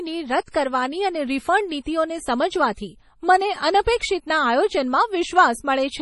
રદ કરવાની અને રિફંડ નીતિઓને સમજવાથી મને અનપેક્ષિતના આયોજનમાં વિશ્વાસ મળે